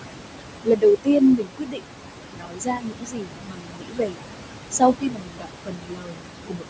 Lần đầu tiên mình quyết định nói ra những gì mà mình nghĩ về sau khi mà mình đọc phần lời của một